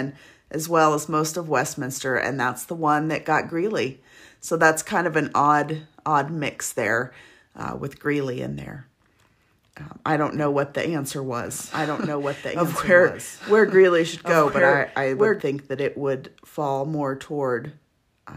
as well as most of Westminster, and that's the one that got Greeley. So that's kind of an odd, odd mix there uh, with Greeley in there. I don't know what the answer was of where where Greeley should go, but I, I would think that it would fall more toward